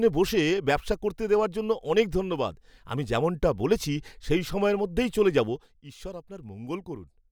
বসে ব্যবসা করতে দেওয়ার জন্য অনেক ধন্যবাদ। আমি যেমনটা বলেছি সেই সময়ের মধ্যেই চলে যাব, ঈশ্বর আপনার মঙ্গল করুন।